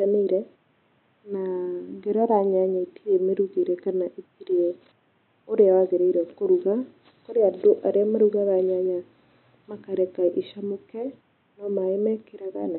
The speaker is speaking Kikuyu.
manyitanĩire, na ngĩrora nyanya itiri mirugĩre kana itiri ũrĩa wagĩrĩirwo nĩ kũruga. Kũrĩ andũ arĩa marugaga nyanya makareka icamũke, no maaĩ mekĩraga na